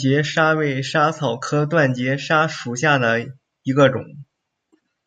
节莎为莎草科断节莎属下的一个种。